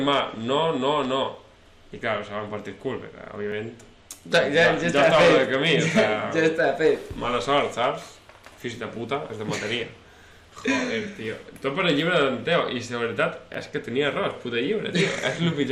no, no, no. I clar, sea, van partir el cul, perquè, òbviament, ja, ja, ja, ja estava de camí. ja, està... ja, està fet. Mala sort, saps? Fills de puta, és de materia. Joder, tio. Tot per el llibre d'en Teo. I la veritat és que tenia errors, puta llibre, tio. És el pitjor